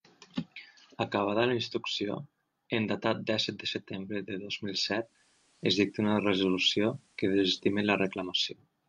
Acabada la instrucció, en data dèsset de setembre de dos mil set es dicta una resolució que desestima la reclamació.